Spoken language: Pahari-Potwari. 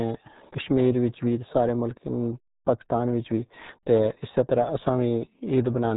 کشمیر وِچ وی تہ سارے ملک پاکستان وِچ وی تہ اِسے طرح اساں وی عید بنانے